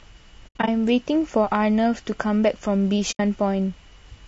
I am waiting for Arnav to come back from Bishan Point